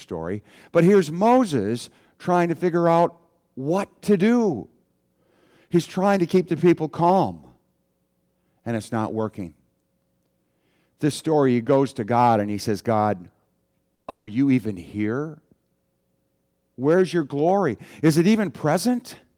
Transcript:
story, but here's Moses trying to figure out what to do. He's trying to keep the people calm, and it's not working. This story, he goes to God and he says, God, you even here? Where's your glory? Is it even present?